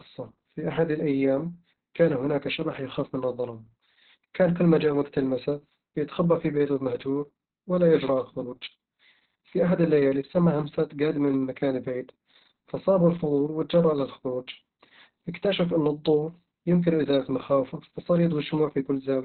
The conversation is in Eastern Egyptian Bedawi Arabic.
القصة: في أحد الأيام، كان هناك شبح يخاف من الظلام كان كلما جا وقت المساء، بيتخبى في بيته المهجور ولا يجرؤ على الخروج في أحد الليالي، سمع همسات قادمة من مكان بعيد، فأصابه الفضول وتجرأ للخروج اكتشف أن الضوء يمكنه إزالة مخاوفه، فصار يضوي الشموع في كل زاوية،